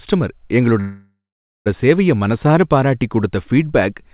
customer எங்களோட சேவைய மனசார பாராட்டி குடுத்த ஃபீட்பேக்